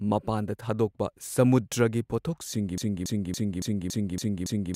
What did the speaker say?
ꯃꯄꯥꯟꯗ ꯊꯥꯗꯣꯛꯄ ꯁꯃꯨꯗ꯭ꯔꯒꯤ ꯄꯣꯠꯊꯣꯛꯁꯤꯡꯒꯤ